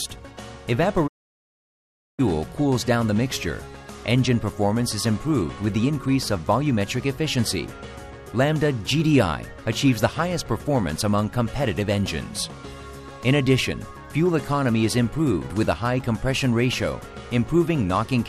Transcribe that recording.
Evaporation fuel cools down the mixture. Engine performance is improved with the increase of volumetric efficiency. Lambda GDI achieves the highest performance among competitive engines. In addition, Fuel economy is improved with a high compression ratio, improving knocking